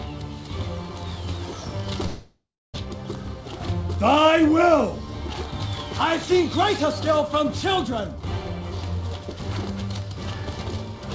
Thy will! I've seen greater skill from children!